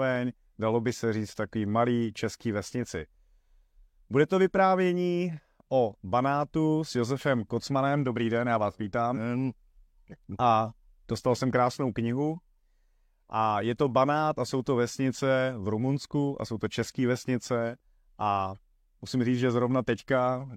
dalo by se říct, takový malý český vesnici. Bude to vyprávění o Banátu s Josefem Kocmanem. Dobrý den, já vás vítám. A dostal jsem krásnou knihu, a je to Banát a jsou to vesnice v Rumunsku a jsou to české vesnice a musím říct, že zrovna teďka